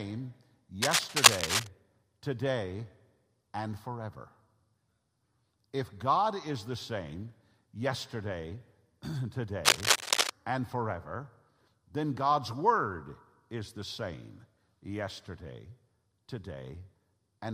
yesterday, today, and forever. If God is the same yesterday, today, and forever, then God's Word is the same yesterday, today, and